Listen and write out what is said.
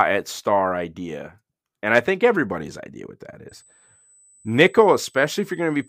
at star idea, and I think everybody's idea what that is. Nickel, especially if you're going to be